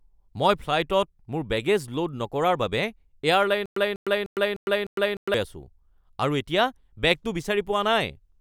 মই ফ্লাইটত মোৰ বেগে'জ লোড নকৰাৰ বাবে এয়াৰলাইনৰ গৈ আছোঁ আৰু এতিয়া বেগটো বিচাৰি পোৱা নাই। (গ্ৰাহক)